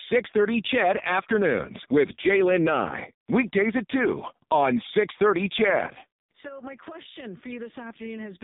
6.30 CHED Afternoons with Jalen Nye. Weekdays at 2 on 6.30 CHED. So my question for you this afternoon has